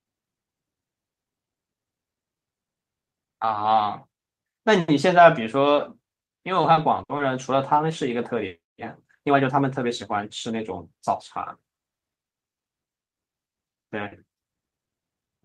啊。那你现在比如说，因为我看广东人除了他们是一个特点，另外就是他们特别喜欢吃那种早茶。对，